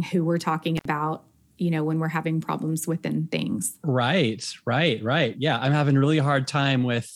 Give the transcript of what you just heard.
who we're talking about you know when we're having problems within things right right right yeah i'm having a really hard time with